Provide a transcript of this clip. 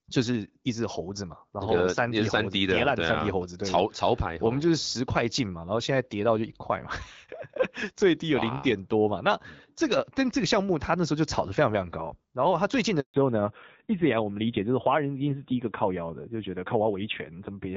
就是一只猴子嘛，然后三 D 三 D 的烂的三 D 猴子潮潮牌，我们就是十块进嘛，然后现在跌到就一块嘛。最低有零点多嘛？那这个，但这个项目，他那时候就炒得非常非常高。然后他最近的时候呢，一直以来我们理解就是华人已经是第一个靠腰的，就觉得靠我维权，怎么别